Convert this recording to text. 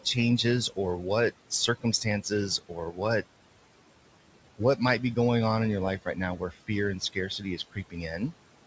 changes or what circumstances or what what might be going on in your life right now where fear and scarcity is creeping in